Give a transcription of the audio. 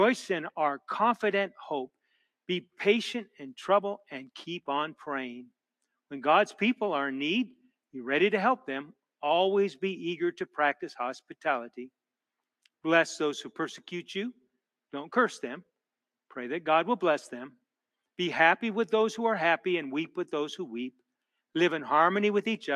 Rejoice in our confident hope. Be patient in trouble and keep on praying. When God's people are in need, be ready to help them. Always be eager to practice hospitality. Bless those who persecute you. Don't curse them. Pray that God will bless them. Be happy with those who are happy and weep with those who weep. Live in harmony with each